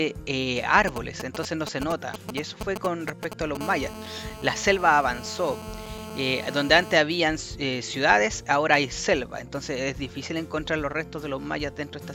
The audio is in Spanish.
eh, árboles, entonces no se nota. Y eso fue con respecto a los mayas. La selva avanzó, eh, donde antes habían eh, ciudades, ahora hay selva, entonces es difícil encontrar los restos de los mayas dentro de estas